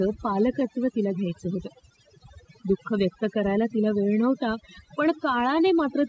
पालकत्व तिला घ्यायचं होतं दुःख व्यक्त करायला तिला वेळ नव्हता पण काळाने मात्र